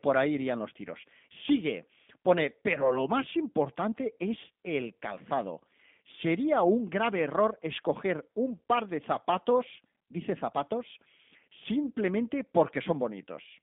por ahí irían los tiros. Sigue, pone, pero lo más importante es el calzado. Sería un grave error escoger un par de zapatos, dice zapatos, simplemente porque son bonitos.